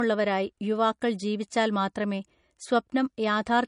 യുവാക്കൾ ജീവിച്ചാൽ മാത്രമേ സ്വപ്നം